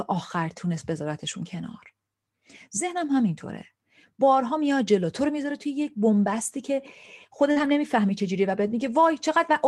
آخر تونست بذارتشون کنار ذهنم همینطوره بارها میاد جلو تو رو میذاره توی یک بنبستی که خودت هم نمیفهمی چجوری و بهت میگه وای چقدر و